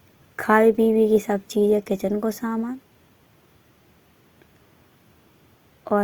खाबे पीबे की सब चीजे किचन को समान अउर